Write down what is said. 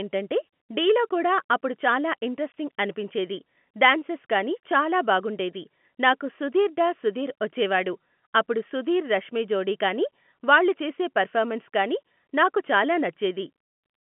ఏంటంటే, ఢీలో కూడా అప్పుడు చాలా ఇంట్రెస్టింగ్ అనిపించేది, డ్యాన్సస్ కానీ చాలా బాగుండేది. నాకు సుధీర్ డా సుధీర్ వచ్చేవాడు, అప్పుడు సుధీర్ రష్మీ జోడి కానీ వాళ్ళు చేసే పెర్ఫార్మెన్స్ కానీ నాకు చాలా నచ్చేది.